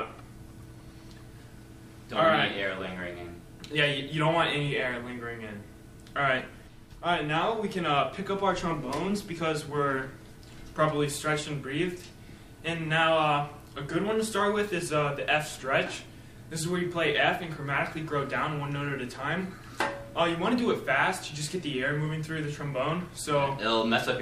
Don't all any air lingering in. Yeah, you, you, don't want any air lingering in. All right. All right, now we can uh, pick up our trombones because we're probably stretched and breathed. And now uh, a good one to start with is uh, the F stretch. This is where you play F and chromatically grow down one note at a time. Uh, you want to do it fast, you just get the air moving through the trombone, so... It'll mess up